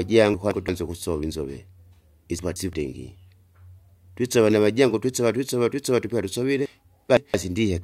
navajangu ndukwanza ukusove inzuvere, isipwatingi, twisova navajangu twisova twisova twisova tupya tusovile. Basi ndiheka